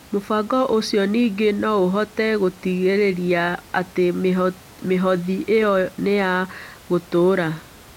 Mũbango ũcio ningĩ no ũhote gũtigĩrĩra atĩ mĩhothi ĩyo nĩ ya gũtũũra.